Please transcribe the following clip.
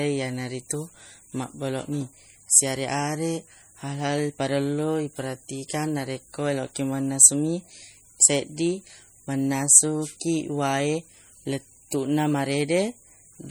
iyanaritu mabboloq mi siareq-areq hal-hal parellu iperatikan narekko loki mannasu mi seddi mannasu kiq wae lettuq na marede